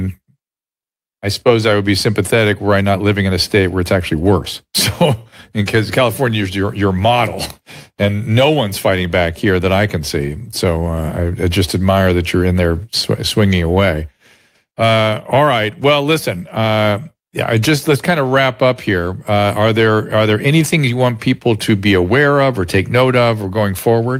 I suppose I would be sympathetic were I not living in a state where it's actually worse. So, because California is your, your model, and no one's fighting back here that I can see. So, uh, I, I, just admire that you're in there sw- swinging away. Uh, all right. Well, listen. Uh, yeah, I just let's kind of wrap up here. Uh, are there are there anything you want people to be aware of or take note of or going forward?